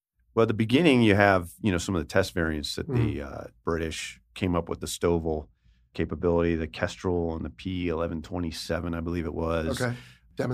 Well, at the beginning, you have you know some of the test variants that mm. the mm-hmm. uh, British came up with the STOVL capability, the Kestrel and the P1127, I believe it was. Okay.